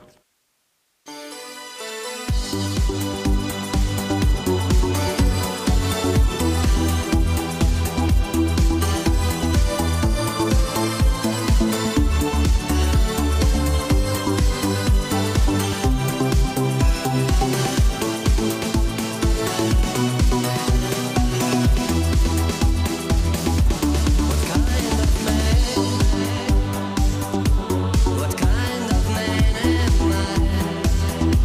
Thank you.